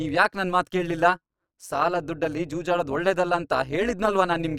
ನೀವ್ಯಾಕ್ ನನ್ ಮಾತ್ ಕೇಳ್ಲಿಲ್ಲ? ಸಾಲದ್ ದುಡ್ಡಲ್ಲಿ ಜೂಜಾಡೋದ್ ಒಳ್ಳೇದಲ್ಲ ಅಂತ ಹೇಳಿದ್ನಲ್ವಾ ನಾನ್ ನಿಮ್ಗೆ.